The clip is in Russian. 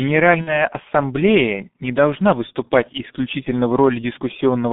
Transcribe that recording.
Генеральная Ассамблея не должна выступать исключительно в роли дискуссионного